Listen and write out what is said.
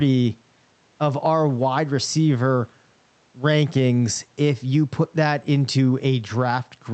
of our wide receiver rankings if you put that into a draft